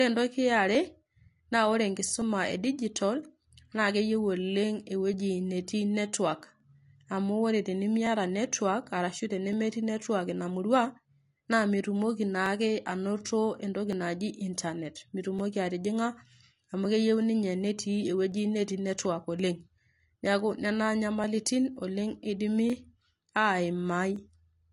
entoki e are naa ore enkisuma e digitol, naa keiyiu oleng' ewueji natii network, amu ore tenimiata network ashu yenemetii network Ina murua naa mitumoki naake ainoto entoki naji internet mitumoki atijing'a amu keyou ninye netii ewueji natii network oleng'. Neaku nena nyamalitin oleng' eidimi aimai.